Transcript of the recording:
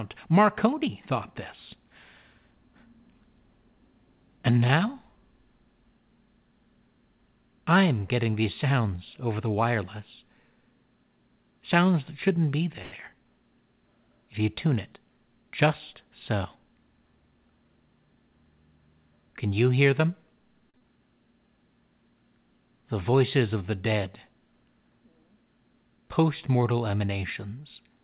Marconi thought this. And now? I'm getting these sounds over the wireless. Sounds that shouldn't be there. If you tune it just so. Can you hear them? The voices of the dead, post mortal emanations,